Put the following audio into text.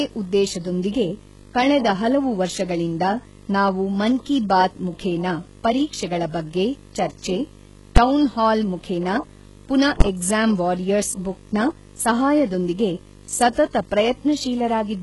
ಉದ್ದೇಶದೊಂದಿಗೆ ಕಳೆದ ಹಲವು ವರ್ಷಗಳಿಂದ ನಾವು ಮನ್ ಕಿ ಬಾತ್ ಮುಖೇನ ಪರೀಕ್ಷೆಗಳ ಬಗ್ಗೆ ಚರ್ಚೆ, ಟೌನ್ ಹಾಲ್ ಮುಖೇನ ಪುನ ಎಗ್ಜಾಮ್ ವಾರಿಯರ್ಸ ಬುಕ್ ನ ಸಹಾಯದೊಂದಿಗೆ ಸತತ ಪ್ರಯತ್ನಶೀಲರಾಗಿದ್ದೇವೆ.